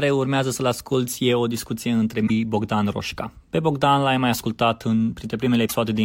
urmează să-l asculti e o discuție între și Bogdan Roșca. Pe Bogdan l-ai mai ascultat în printre primele episoade